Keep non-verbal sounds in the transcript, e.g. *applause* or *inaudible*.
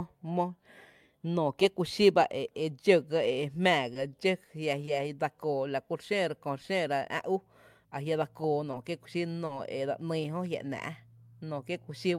*hesitation* mó nóoó kiee’ kúxi ba e e dxó ga e jmⱥⱥ ga dxó jia *hesitation* jia dse koo la kú re xǿǿ köö ere xǿǿ ra ä’ ú ajia’ dse koonóoó kiéé’ kuxí, nóoó e dse ‘nyy jia’ ‘náá’, nóoó kiéé’ kuxí ba